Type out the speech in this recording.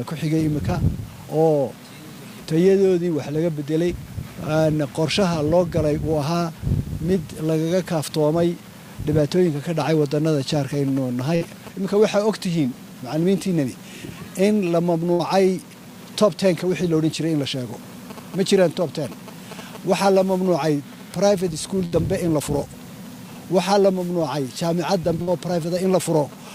ku xigay iminka oo tayadoodii wax laga bedelay qorshaha loo galay uu ahaa mid lagaga kaaftoomay dhibaatooyinka ka dhacay wadanada jaarka aynu nahay iminka waxaa og tihiin macallimiintiinani in la mamnuucay tob tenka wixii la odhan jiray in la sheego ma jiraan tob ten waxaa la mamnuucay private school dambe in la furo waxaa la mamnuucay jaamicad dambe oo privata in la furo